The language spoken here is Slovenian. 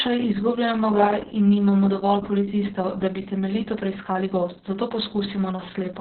izgubljamo ga in nimamo dovolj policistov, da bi temeljito preiskali gozd, zato poskusimo na slepo.